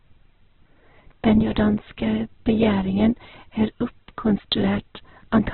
Den jordanske begjæringen er oppkonstruert,